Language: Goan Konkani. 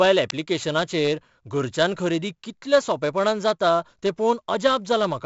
मोबायल ऍप्लिकेशनाचेर घरच्यान खरेदी कितल्या सोंपेपणान जाता तें पळोवन अजाप जालां म्हाका!